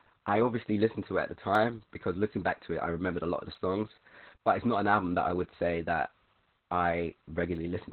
I obviously listened to it at the time because listening back to it, I remembered a lot of the songs, but it's not an album that I would say that I regularly listen